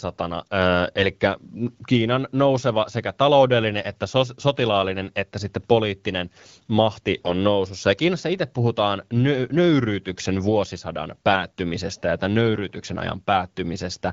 vuosisatana, eli Kiinan nouseva sekä taloudellinen että so- sotilaallinen että sitten poliittinen mahti on nousussa. Ja Kiinassa itse puhutaan nö- nöyryytyksen vuosisadan päättymisestä ja tämän nöyryytyksen ajan päättymisestä